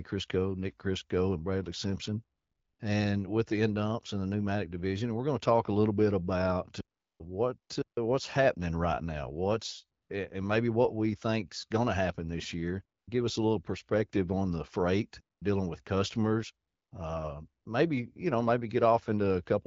Crisco, Nick Crisco, and Bradley Simpson and with the end dumps and the pneumatic division. We're going to talk a little bit about what uh, what's happening right now, what's and maybe what we think's going to happen this year. Give us a little perspective on the freight, dealing with customers. Uh, maybe you know, maybe get off into a couple